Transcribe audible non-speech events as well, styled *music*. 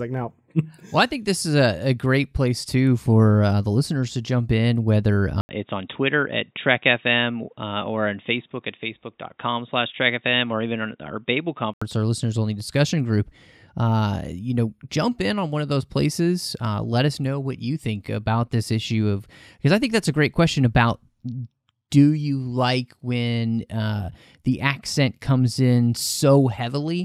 like no *laughs* well i think this is a, a great place too for uh, the listeners to jump in whether uh, it's on twitter at trekfm uh, or on facebook at facebook.com slash trekfm or even on our babel conference our listeners only discussion group uh, you know, jump in on one of those places. Uh, let us know what you think about this issue of because I think that's a great question about do you like when uh, the accent comes in so heavily